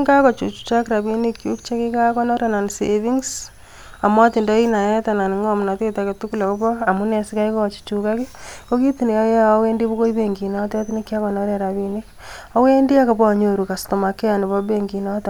kakochuchukan rabinikyuk chekikanoor, anan savings amotindoi naet, anan ng'omnotet agetul akobo amune sikaikochuchukag, ko kit neoyoe awendii bookoi benkit notet nekiakonooren, rabink. Awendii ak abonyooru kastoma kea nebo benkinotet,